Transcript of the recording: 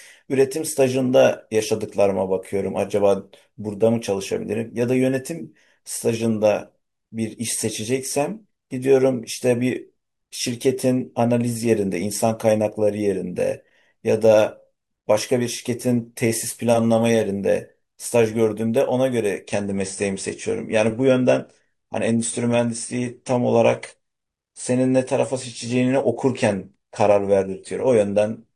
üretim stajında yaşadıklarıma bakıyorum. Acaba burada mı çalışabilirim? Ya da yönetim stajında bir iş seçeceksem gidiyorum işte bir şirketin analiz yerinde, insan kaynakları yerinde ya da başka bir şirketin tesis planlama yerinde staj gördüğümde ona göre kendi mesleğimi seçiyorum. Yani bu yönden hani endüstri mühendisliği tam olarak senin ne tarafa seçeceğini okurken karar verdirtiyor. O yönden